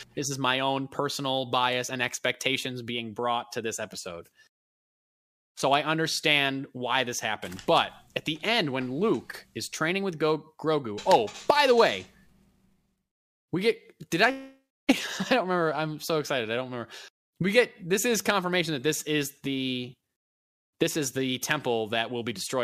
this is my own personal bias and expectations being brought to this episode. So I understand why this happened. But at the end when Luke is training with Go- Grogu. Oh, by the way, we get did I I don't remember. I'm so excited. I don't remember. We get this is confirmation that this is the this is the temple that will be destroyed